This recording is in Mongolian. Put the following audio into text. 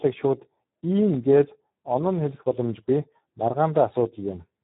шууд "ийм" гээд оноон хэлэх боломжгүй, маргаантай асуудал юм.